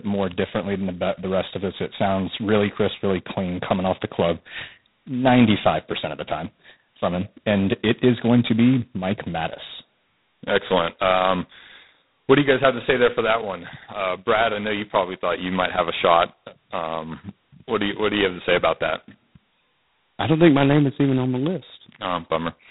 more differently than the, the rest of us. It sounds really crisp, really clean coming off the club 95% of the time from him. And it is going to be Mike Mattis. Excellent. Um, what do you guys have to say there for that one? Uh, Brad, I know you probably thought you might have a shot. Um, what do you what do you have to say about that? I don't think my name was even on the list. Oh, bummer.